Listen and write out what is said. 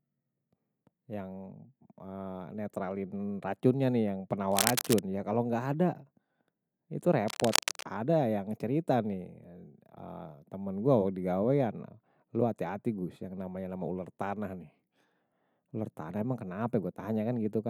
yang netralin racunnya nih, yang penawar racun. Ya kalau gak ada, itu repot. Ada yang cerita nih, temen gue waktu digawain, lu hati-hati gus, yang namanya ular tanah nih. Ular tanah emang kenapa, gue tanya kan gitu